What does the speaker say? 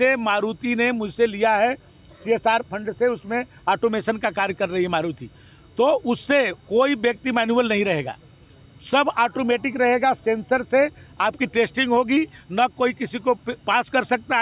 से मारुति ने मुझसे लिया है सी फंड से उसमें ऑटोमेशन का कार्य कर रही है मारुति तो उससे कोई व्यक्ति मैनुअल नहीं रहेगा सब ऑटोमेटिक रहेगा सेंसर से आपकी टेस्टिंग होगी न कोई किसी को पास कर सकता